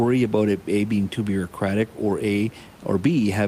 worry about it, A, being too bureaucratic, or A, or B, having